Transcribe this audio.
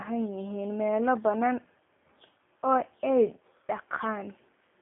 baahan yihiin meelo bannaan oo ay daaqaan.